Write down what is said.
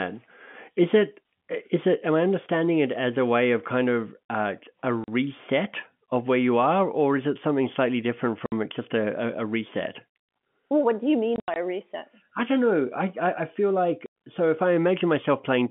that. Is it is it? Am I understanding it as a way of kind of uh, a reset of where you are, or is it something slightly different from just a, a, a reset? Well, what do you mean by a reset? I don't know. I, I, I feel like so if I imagine myself playing